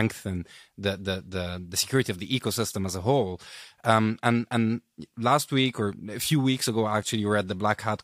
strengthen the the the, the security of the ecosystem as a whole. Um, and and last week or a few weeks ago, actually, you were at the Black Hat